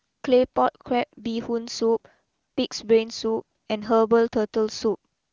Claypot Crab BeeHoon Soup Pig's Brain Soup and Herbal Turtle Soup